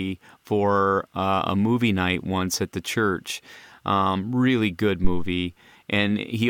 for uh, a movie night once at the church. Um, really good movie. And he